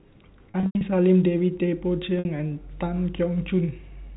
Aini Salim David Tay Poey Cher and Tan Keong Choon